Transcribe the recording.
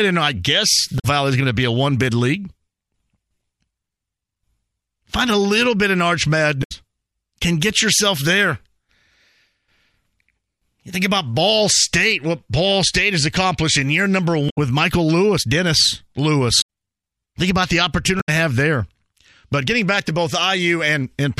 and I guess the Valley is going to be a one bid league. Find a little bit in arch madness. Can get yourself there. You think about Ball State, what Ball State has accomplished in year number with Michael Lewis, Dennis Lewis. Think about the opportunities to have there. But getting back to both IU and, and